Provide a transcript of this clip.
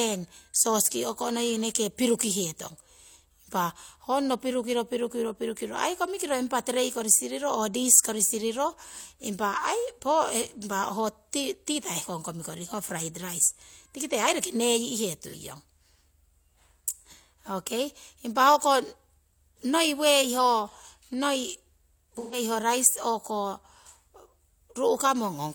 meng sos ki o'kongoying impa pirukihetong impa honno pirupirukiro pirupirukiro ai terei kori siriro oo risi kori siriro impa ai roki neyi'hetuiyong okei impa ho noi way ho raisi o'ko ru'kamong